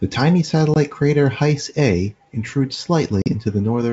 The tiny satellite crater Heis A intrudes slightly into the northern